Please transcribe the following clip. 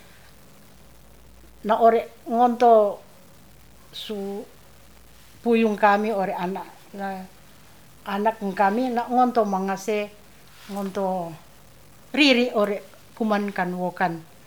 na ore ngonto su puyung kami ore ana, na anak i kami na ngonto mangase ngonto riri ore kuman kan wokan